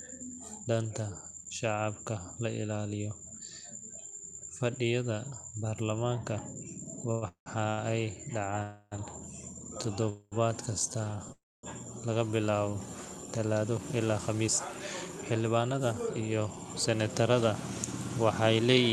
danta shacabka la ilaalinayo. Fadhiyada baarlamaanka waxa ay dhacaan toddobaad kasta laga bilaabo Talaado ilaa Khamiis. Xildhibaannada iyo senatarada waxay